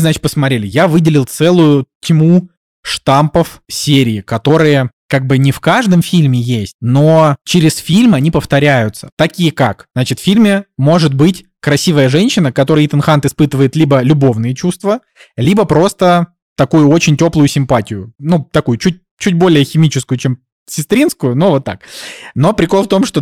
значит, посмотрели. Я выделил целую тьму штампов серии, которые как бы не в каждом фильме есть, но через фильм они повторяются. Такие как, значит, в фильме может быть красивая женщина, которой Итан Хант испытывает либо любовные чувства, либо просто такую очень теплую симпатию. Ну, такую, чуть, чуть более химическую, чем сестринскую, но вот так. Но прикол в том, что